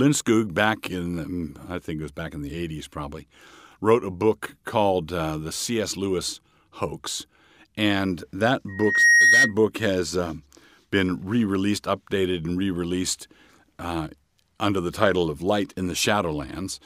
Lindskoog, back in, mm, I think it was back in the 80s probably, wrote a book called uh, The C.S. Lewis Hoax. And that, book's, that book has um, been re released, updated, and re released uh, under the title of Light in the Shadowlands.